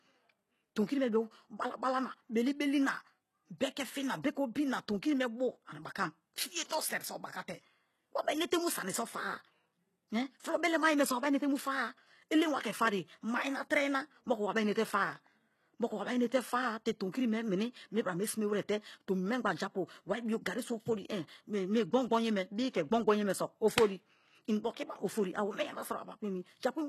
kiri me bo balabala na, beli-beli na, beke fi na, beke obi na tomikiri me bo ani bakam fiye toruseri so baka te wabari inete mie sani so fa-a, fulo belemaye me so wabari enete mu fara elem wa ke fariye mai na trei no moku wabari inete fara moku wabari inete fara te tomikiri me mi bra me sime were te tomimegba japu waribio gari so ofori me gbon-gbon yeme so ofori i dokiba ofori awome yansira were apu emi, japu emi